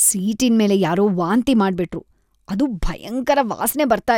ಸೀಟಿನ್ಮೇಲೆ ಯಾರೋ ವಾಂತಿ ಮಾಡ್ಬಿಟ್ರು, ಅದು ಭಯಂಕರ ವಾಸ್ನೆ ಬರ್ತಾ